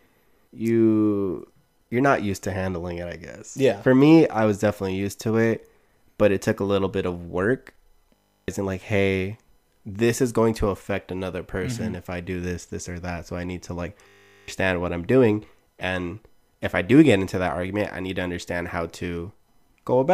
You you're not used to handling it, I guess. Yeah. For me, I was definitely used to it, but it took a little bit of work realizing like, hey, this is going to affect another person mm-hmm. if I do this, this or that. So I need to like understand what I'm doing and if I do get into that argument, I need to understand how to go about